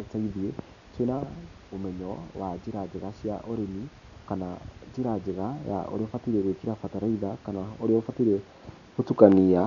ateithiĩ, twĩna ũmenyo wa njĩra njega cia ũrĩmi, kana njĩra njega ya ũrĩa ũbataire gwĩkĩra bataraitha kana ũrĩa ũbataire gũtukania